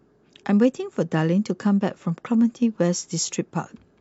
I'm waiting for Darlene to come back from Clementi West Distripark